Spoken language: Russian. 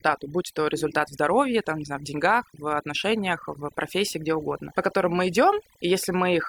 результату. Будь то результат в здоровье, там, не знаю, в деньгах, в отношениях, в профессии, где угодно, по которым мы идем, и если мы их